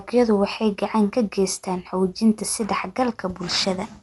Dalagyadu waxay gacan ka geystaan ??xoojinta is-dhexgalka bulshada.